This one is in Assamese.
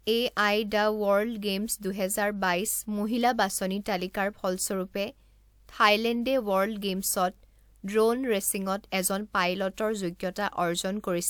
A I the world games দুহেজাৰ বাইছ মহিলা বাছনি তালিকাৰ ফলস্বৰূপে থাইলেণ্ডে ৱৰ্ল্ড গেইমছত ড্ৰ'ন ৰেচিঙত এজন পাইলটৰ যোগ্যতা অৰ্জন